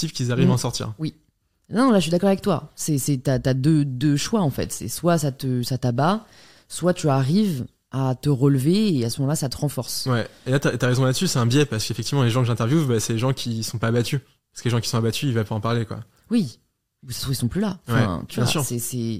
qu'ils arrivent à mm. en sortir. Oui. Non, là, je suis d'accord avec toi. C'est, c'est, t'as, deux, deux, choix, en fait. C'est soit ça, te, ça t'abat, soit tu arrives à te relever et à ce moment-là, ça te renforce. Ouais, et là, t'as, as raison là-dessus, c'est un biais parce qu'effectivement, les gens que j'interviewe, bah, c'est les gens qui sont pas abattus. Parce que les gens qui sont abattus, ils vont pas en parler, quoi. Oui, ils sont plus là. C'est, c'est...